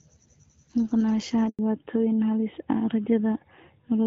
Maqnaanshaha dhibaatooyin halis ah, rajada